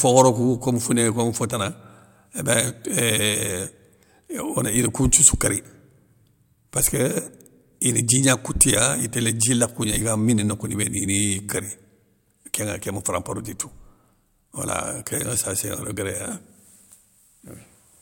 fo khoro koukou kom founé, kom fotana, ébein ir kounthioussou kéri passkeu, ine dji gna koutiya, itélé dji lakhou gna iga mini nokhouni béni, ini i kéri, kénŋa kém frampro di tou, wala kénŋa sa sé un regré,.